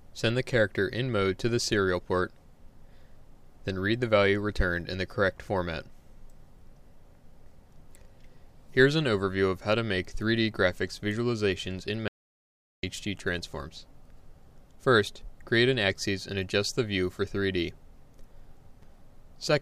Send the character in mode to the serial port, then read the value returned in the correct format. Here's an overview of how to make 3D graphics visualizations in HG transforms. First, create an axis and adjust the view for 3D. Second,